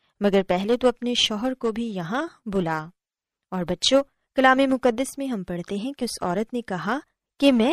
مگر پہلے تو اپنے شوہر کو بھی یہاں بلا اور بچوں کلام مقدس میں ہم پڑھتے ہیں کہ اس عورت نے کہا کہ میں